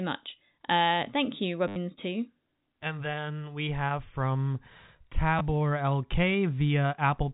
much. Uh, thank you, Robbins, too. And then we have from Tabor LK via Apple